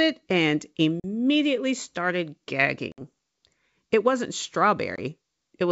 it and immediately started gagging. It wasn't strawberry, it was